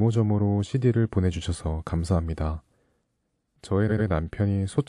이모저모로 CD를 보내주셔서 감사합니다. 저의 남편이